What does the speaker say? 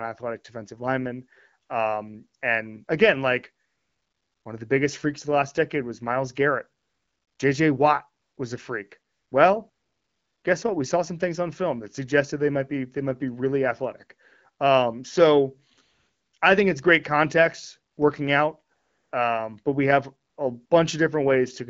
unathletic defensive lineman. Um, and again, like one of the biggest freaks of the last decade was Myles Garrett. JJ Watt was a freak. Well, guess what? We saw some things on film that suggested they might be they might be really athletic. Um, so I think it's great context working out, um, but we have a bunch of different ways to